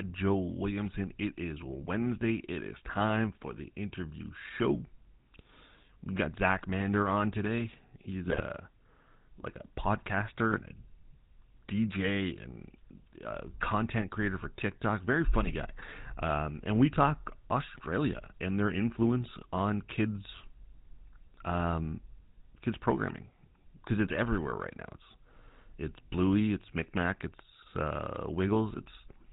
Joe Williamson. It is Wednesday. It is time for the interview show. We've got Zach Mander on today. He's a like a podcaster and a DJ and a content creator for TikTok. Very funny guy. Um, and we talk Australia and their influence on kids, um, kids programming because it's everywhere right now. It's it's Bluey, it's Mik Mak, it's uh, Wiggles, it's